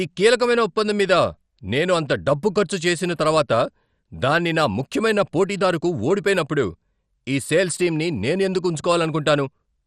కీలకమైన ఒప్పందం మీద నేను అంత డబ్బు ఖర్చు చేసిన తర్వాత దాన్ని నా ముఖ్యమైన పోటీదారుకు ఓడిపోయినప్పుడు ఈ సేల్స్ టీమ్ని నేను ఎందుకు ఉంచుకోవాలనుకుంటాను,